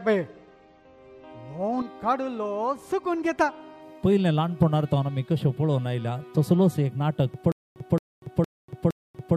లేకపోయి మౌన్ కాడులో సుకూన్ గీత पहिले लहानपणार्थानं मी कशें पळोवन आयला तसलोच एक नाटक